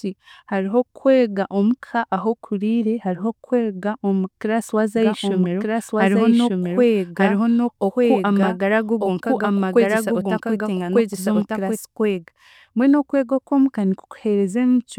Hariho okwega omuka ahokuriire, hariho okwega omu class waaza ahiishomero, hariho n'okwega oku amagara gonka gakukwegyesa otakwetenga n'okuza omu class kwega, mbwenu okwega okw'omuka nikukuheereza emicwe,